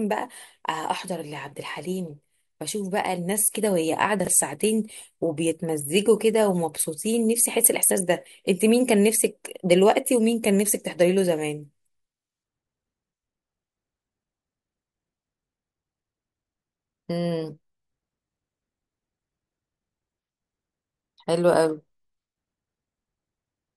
بقى آه احضر لعبد الحليم بشوف بقى الناس كده وهي قاعده ساعتين وبيتمزجوا كده ومبسوطين نفسي احس الاحساس ده انت مين كان نفسك دلوقتي ومين كان نفسك تحضري له زمان امم حلو قوي